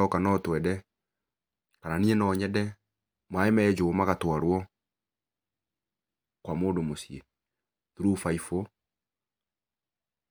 maroka no twende, kana niĩ no nyende, maĩ menjwo magatwarwo kwa mũndũ mũciĩ, through baibũ